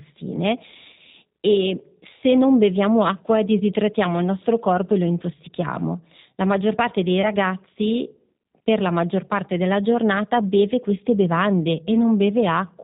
tossine e se non beviamo acqua disidratiamo il nostro corpo e lo intossichiamo. La maggior parte dei ragazzi per la maggior parte della giornata beve queste bevande e non beve acqua.